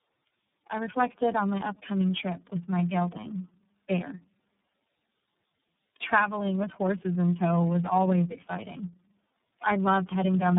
I reflected on my upcoming trip with my gelding, Bear. Traveling with horses in tow was always exciting. I loved heading down